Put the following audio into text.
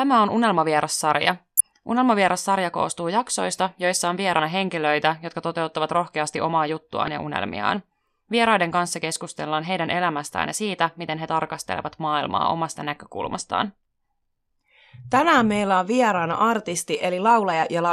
Tämä on Unelmavieras-sarja. Unelmavieras-sarja koostuu jaksoista, joissa on vieraana henkilöitä, jotka toteuttavat rohkeasti omaa juttuaan ja unelmiaan. Vieraiden kanssa keskustellaan heidän elämästään ja siitä, miten he tarkastelevat maailmaa omasta näkökulmastaan. Tänään meillä on vieraana artisti eli laulaja ja